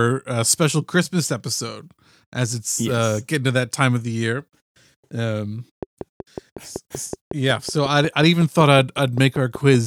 uh, special Christmas episode, as it's uh, yes. uh, getting to that time of the year. Um, yeah, so I I even thought I'd I'd make our quiz